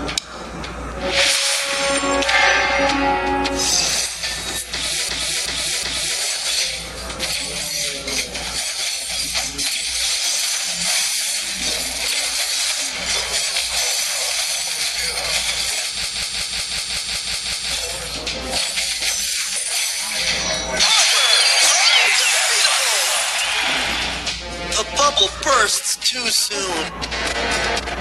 The bubble bursts too soon.